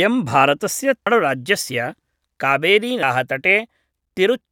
अयं भारतस्य तमिळ्नाडुराज्यस्य कावेरीनद्याः तटे